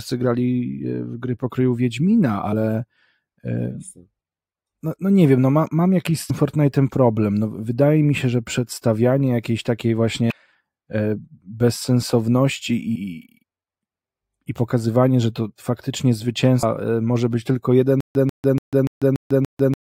wszyscy grali e, w gry pokroju Wiedźmina, ale e, no, no nie wiem, no ma, mam jakiś z Fortnite'em problem. No, wydaje mi się, że przedstawianie jakiejś takiej właśnie bezsensowności i, i, i pokazywanie, że to faktycznie zwycięzca może być tylko jeden